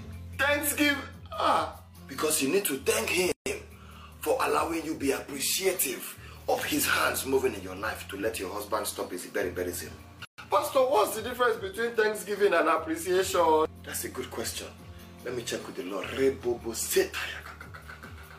Thanksgiving. Ah because you need to thank Him for allowing you be appreciative of His hands moving in your life to let your husband stop his beriberisim. Pastor, what's the difference between thanksgiving and appreciation? That's a good question. Let me check with the Lord.